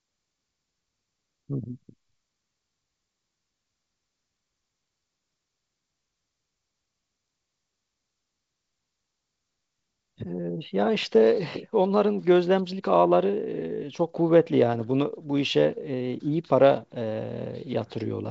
Ee, Ya işte onların gözlemcilik ağları e, çok kuvvetli yani bunu bu işe e, iyi para e, yatırıyorlar.